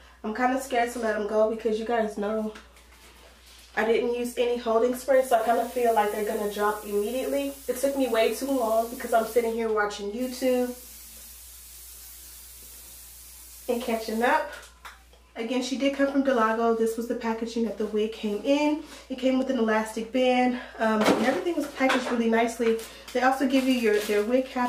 I'm kind of scared to let them go because you guys know I didn't use any holding spray, so I kind of feel like they're going to drop immediately. It took me way too long because I'm sitting here watching YouTube and catching up. Again, she did come from Dolago. This was the packaging that the wig came in. It came with an elastic band. Um, and everything was packaged really nicely. They also give you your their wig caps,